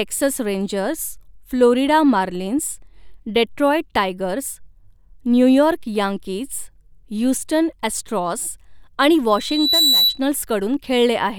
'Texas Rangers', 'Florida Marlins', 'Detroit Tigers', 'New York Yankees', 'Houston Astros' आणि 'Washington नॅशनल्स'कडून खेळले